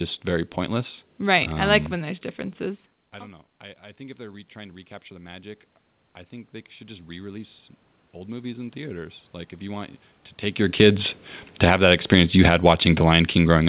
just very pointless. Right. Um, I like um, when there's differences. I don't oh. know. I, I think if they're re- trying to recapture the magic, I think they should just re-release old movies in theaters. Like if you want to take your kids to have that experience you had watching The Lion King growing up,